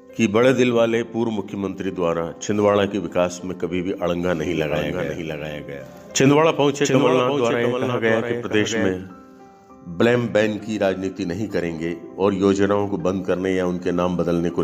कि बड़े दिल वाले पूर्व मुख्यमंत्री द्वारा छिंदवाड़ा के विकास में कभी भी अड़ंगा नहीं लगाया गया छिंदवाड़ा पहुंचे कमलनाथ द्वारा यह कहा गया कि प्रदेश में ब्लैम बैन की राजनीति नहीं करेंगे और योजनाओं को बंद करने या उनके नाम बदलने को